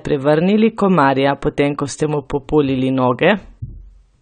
prevrnili komarja, potem ko ste mu populili noge?